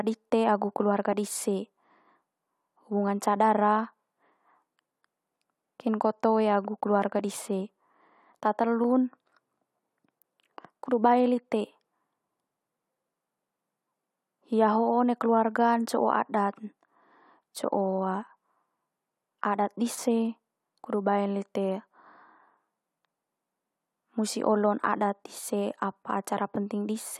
dite agu keluarga dise, hubungan ca dara kin ko toe agu keluarga dise. Ta telu'n kudu bae lite hia ho'o one keluarga'n co'o adat'n, co'o adat dise kudu bae lite musi olo'n adat dise apa acara penting